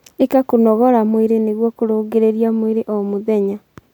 Ika kũnogora mwĩrĩ nĩguo kurungirirĩa mwĩrĩ o mũthenya